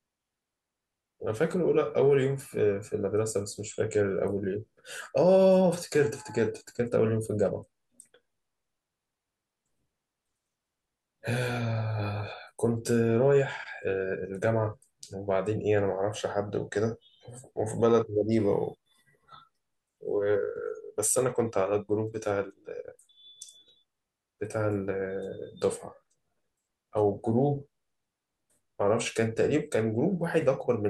انا فاكر اول اول يوم في في المدرسه بس مش فاكر اول يوم اه افتكرت افتكرت افتكرت اول يوم في الجامعه آه، كنت رايح آه، الجامعه وبعدين ايه انا ما اعرفش حد وكده وفي بلد غريبه و... و... بس انا كنت على الجروب بتاع ال... بتاع ال- الدفعه او جروب ما اعرفش كان تقريبا كان جروب واحد اكبر